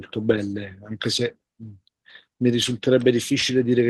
molto belle, anche se mh, mi risulterebbe difficile dire che